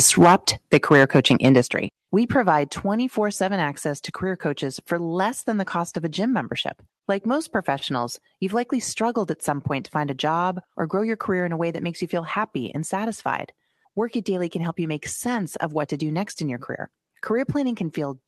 disrupt the career coaching industry. We provide 24 7 access to career coaches for less than the cost of a gym membership. Like most professionals, you've likely struggled at some point to find a job or grow your career in a way that makes you feel happy and satisfied. Work It Daily can help you make sense of what to do next in your career. Career planning can feel